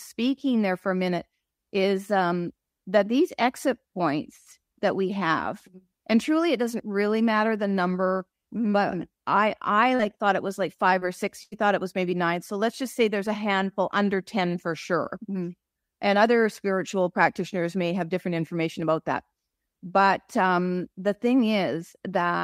speaking there for a minute, is um, that these exit points that we have, mm-hmm. and truly, it doesn't really matter the number. But mm-hmm. I I like thought it was like five or six. You thought it was maybe nine. So let's just say there's a handful under ten for sure. Mm-hmm. And other spiritual practitioners may have different information about that. But um, the thing is that